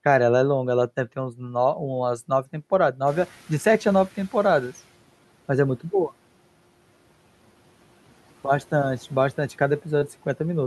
cara, ela é longa, ela deve ter uns no- umas nove temporadas, nove, a- de sete a nove temporadas. Mas é muito boa. Bastante, bastante. Cada episódio de 50 minutos.